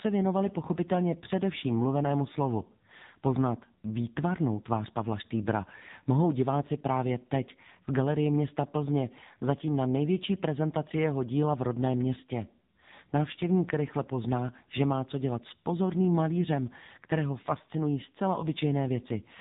se věnovali pochopitelně především mluvenému slovu – Poznat výtvarnou tvář Pavla Štýbra mohou diváci právě teď v Galerii města Plzně, zatím na největší prezentaci jeho díla v rodném městě. Návštěvník rychle pozná, že má co dělat s pozorným malířem, kterého fascinují zcela obyčejné věci,